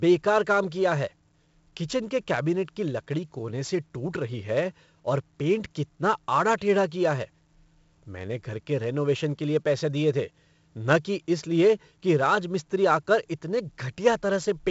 बेकार काम किया है। किचन के कैबिनेट की लकड़ी कोने से टूट रही है और पेंट कितना आड़ा टेढ़ा किया है। मैंने घर के रेनोवेशन के लिए पैसे दिए थे न कि इसलिए कि राजमिस्त्री आकर इतने घटिया तरह से